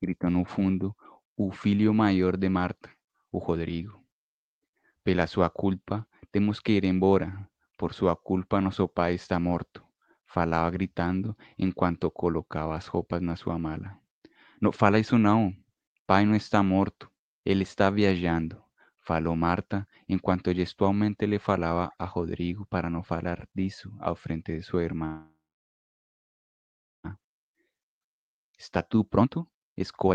—gritó en un fundo o filio mayor de Marta, o Rodrigo. Pela sua culpa, tenemos que ir embora por su culpa nuestro pai está morto, Falaba gritando cuanto colocaba as ropas na su mala. no fala eso. no. Pai no está morto. Él está viajando. Faló Marta en cuanto gestualmente le falaba a Rodrigo para no falar disso ao frente de sua irmã. Está todo pronto? Escobas